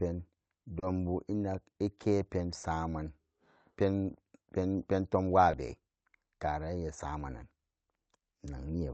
pen dombu enak eke-pen saman pen-pen-pento'om wabe karan iya samannan inag niya